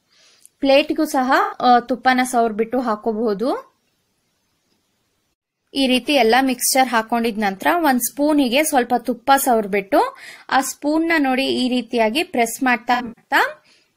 ಪ್ಲೇಟ್ಗೂ ಸಹ ತುಪ್ಪನ ಸವರ್ಬಿಟ್ಟು ಹಾಕೋಬಹುದು ಈ ರೀತಿ ಎಲ್ಲ ಮಿಕ್ಸ್ಚರ್ ಹಾಕೊಂಡಿದ ನಂತರ ಒಂದು ಸ್ಪೂನಿಗೆ ಸ್ವಲ್ಪ ತುಪ್ಪ ಸವರ್ಬಿಟ್ಟು ಆ ಸ್ಪೂನ್ನ ನೋಡಿ ಈ ರೀತಿಯಾಗಿ ಪ್ರೆಸ್ ಮಾಡ್ತಾ ಮಾಡ್ತಾ